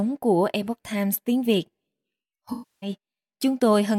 của Epoch Times tiếng Việt. chúng tôi hân